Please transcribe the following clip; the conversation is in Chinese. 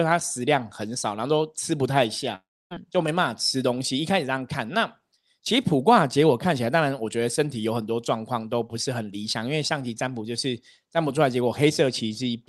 以她食量很少，然后都吃不太下，嗯，就没办法吃东西。一开始这样看那。其实卜卦结果看起来，当然我觉得身体有很多状况都不是很理想，因为象棋占卜就是占卜出来结果黑色棋是